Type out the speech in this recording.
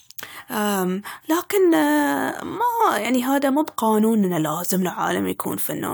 أمم لكن ما يعني هذا مب قانون ان لازم العالم يكون فنان،